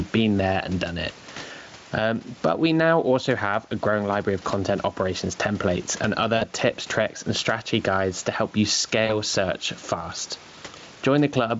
been there and done it. Um, but we now also have a growing library of content operations templates and other tips, tricks, and strategy guides to help you scale search fast. Join the club,